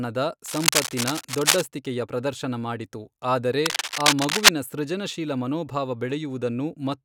ಹಣದ, ಸಂಪತ್ತಿನ, ದೊಡ್ಡಸ್ತಿಕೆಯ ಪ್ರದರ್ಶನ ಮಾಡಿತು ಆದರೆ, ಆ ಮಗುವಿನ ಸೃಜನಶೀಲ ಮನೋಭಾವ ಬೆಳೆಯುವುದನ್ನು ಮತ್ತು